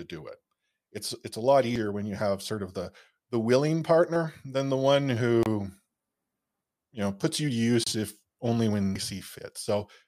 do it. It's it's a lot easier when you have sort of the the willing partner than the one who you know puts you to use if only when they see fit. So